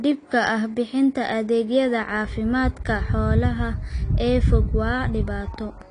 Dhibka ah bixinta adeegyada caafimaadka xoolaha ee fog waa dhibaato.